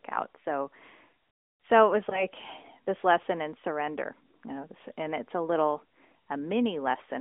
out. So, so it was like this lesson in surrender. You know, this, and it's a little a mini lesson